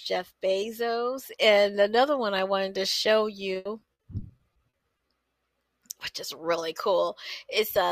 Jeff Bezos and another one I wanted to show you, which is really cool. It's uh,